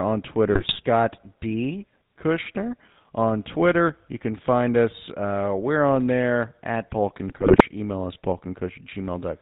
on Twitter, Scott D. Kushner on Twitter. You can find us. Uh, we're on there at Polk and Cush. Email us polkandcush at gmail.com.